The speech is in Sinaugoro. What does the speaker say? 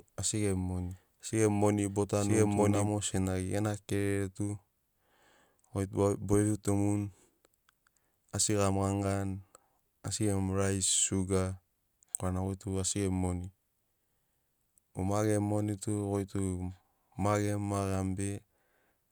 asi gemu moni. Asi gemu moni bo tanuni tu namo senagi gena kerere tu goi tu be vitomuni asi gemu gani gani asi gemu rais shuga korana goi tu asi gemu moni o magemu moni tu goi tu ma gemu ma gamu be